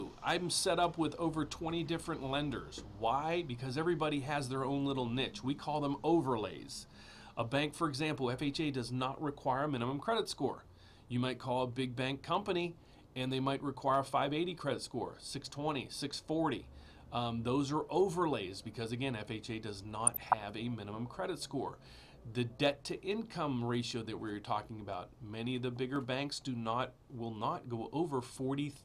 I'm set up with over 20 different lenders. Why? Because everybody has their own little niche. We call them overlays. A bank, for example, FHA does not require a minimum credit score. You might call a big bank company and they might require a 580 credit score, 620, 640. Um, those are overlays because, again, FHA does not have a minimum credit score. The debt to income ratio that we were talking about, many of the bigger banks do not will not go over